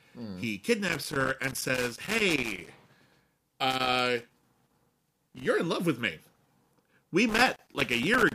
Mm. He kidnaps her and says, Hey, uh, you're in love with me. We met like a year